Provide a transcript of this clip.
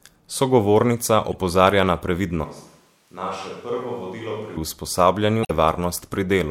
Sogovornica opozarja na previdnost: "Naše prvo vodilo pri usposabljanju je varnost pri delu.